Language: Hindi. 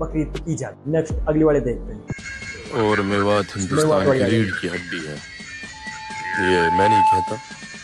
बकरी तो की जाती है नेक्स्ट अगली वाले देखते हैं और मेवात हिंदुस्तान की रीढ़ की हड्डी है ये मैं नहीं कहता